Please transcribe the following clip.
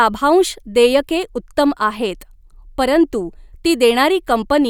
लाभांश देयके उत्तम आहेत, परंतु ती देणारी कंपनी